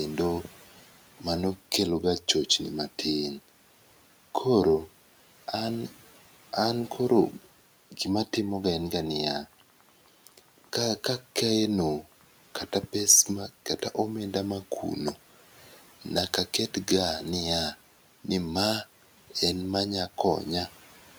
kendo mano kelo ga chochni ma tin. Koro an koro gi ma atim o ga en ga ni ya, ka akeno kata pesa kata omenda ma akuno nyaka aket ga ni ya, ma en ma nya konya